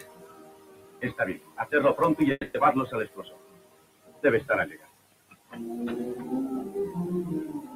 Está bien, hacerlo pronto y llevarlos al explosor. Debe estar a llegar.